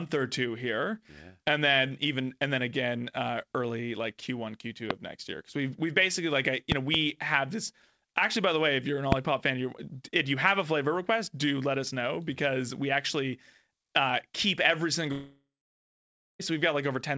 or two here yeah. and then even and then again uh early like q1 q2 of next year because we've we've basically like i you know we have this Actually, by the way, if you're an Olipop fan, you if you have a flavor request, do let us know because we actually uh, keep every single We've got like over